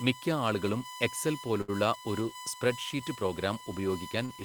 മിക്ക ആളുകളും എക്സൽ പോലുള്ള ഒരു സ്പ്രെഡ്ഷീറ്റ് പ്രോഗ്രാം ഉപയോഗിക്കാൻ